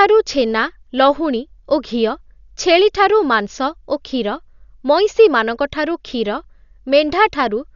ଠାରୁ ଛେନା, ଲହୁଣୀ ଓ ଘିଅ, ଛେଳିଠାରୁ ମାଂସ ଓ କ୍ଷୀର, ମଇଁଷିମାନଙ୍କଠାରୁ କ୍ଷୀର, ମେଣ୍ଢା ଠାରୁ